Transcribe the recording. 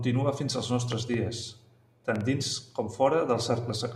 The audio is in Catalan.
continua fins als nostres dies, tant dins com fora dels cercles